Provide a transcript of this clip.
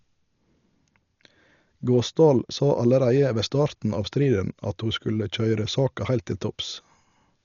Gåsdal sa allereie ved starten av striden at ho skulle køyre saka heilt til topps.